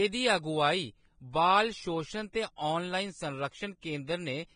एह्‌‌‌दी अगुआई बाल शोशन ते ऑनलाइन संरक्षण केंद्र ने